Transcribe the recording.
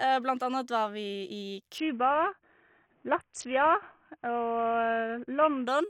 Blant annet var vi i Cuba, Latvia, og London.